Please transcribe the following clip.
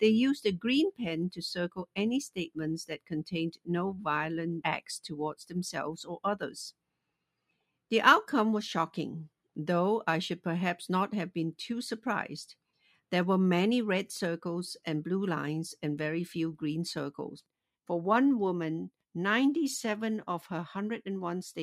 they used a green pen to circle any statements that contained no violent acts towards themselves or others. The outcome was shocking, though I should perhaps not have been too surprised. There were many red circles and blue lines and very few green circles. For one woman, 97 of her 101